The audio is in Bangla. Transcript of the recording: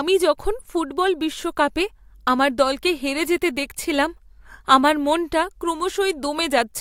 আমি যখন ফুটবল বিশ্বকাপে আমার দলকে হেরে যেতে দেখছিলাম আমার মনটা ক্রমশই দমে যাচ্ছিল।